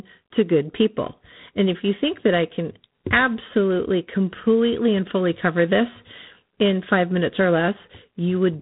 to good people? And if you think that I can absolutely, completely and fully cover this in five minutes or less, you would